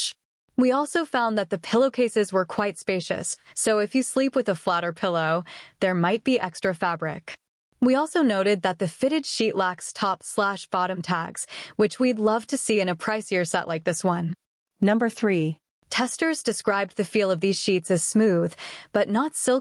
We also found that the pillowcases were quite spacious, so if you sleep with a flatter pillow, there might be extra fabric. We also noted that the fitted sheet lacks top slash bottom tags, which we'd love to see in a pricier set like this one. Number 3. Testers described the feel of these sheets as smooth, but not silky